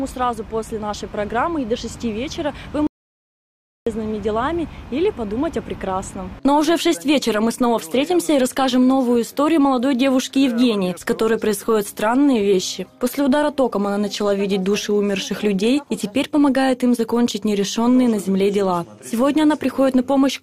сразу после нашей программы и до 6 вечера вы полезными делами или подумать о прекрасном. Но уже в 6 вечера мы снова встретимся и расскажем новую историю молодой девушки Евгении, с которой происходят странные вещи. После удара током она начала видеть души умерших людей и теперь помогает им закончить нерешенные на земле дела. Сегодня она приходит на помощь